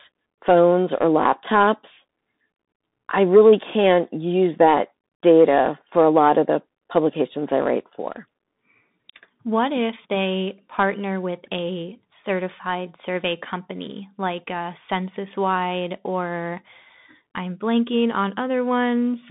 phones or laptops, I really can't use that data for a lot of the publications I write for. What if they partner with a certified survey company like uh, Censuswide or I'm blanking on other ones,